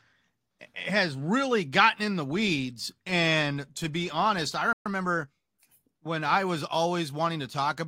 has really gotten in the weeds. And to be honest, I remember when I was always wanting to talk